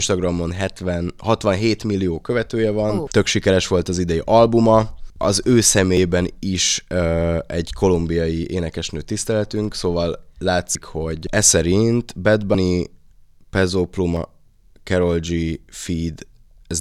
Instagramon 70, 67 millió követője van, uh. tök sikeres volt az idei albuma, az ő személyében is ö, egy kolumbiai énekesnő tiszteletünk, szóval látszik, hogy ez szerint Bad Bunny, Pezo Pluma, Carol G, Feed, ez